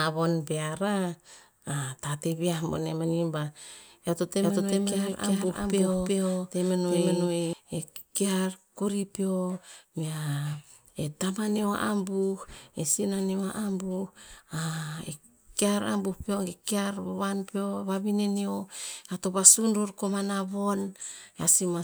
von pear ah. tateh viah boneh mani ba, eo to teh meno eh kear ambuh peo, teh meno e- eh kear kori peo, mea e tamaneo ambuh, e sinaneo e ambuh, eh kear ambuh peo ge kear vowoan peo, vavine neo. Ar to vasun ro komano von, ear sih mas